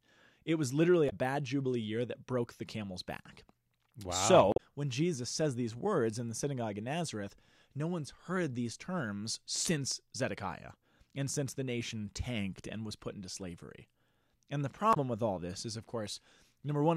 It was literally bad Jubilee year that broke the camel's back. Wow. So when Jesus says these words in the synagogue in Nazareth, no one's heard these terms since Zedekiah and since the nation tanked and was put into slavery. And the problem with all this is, of course, number one,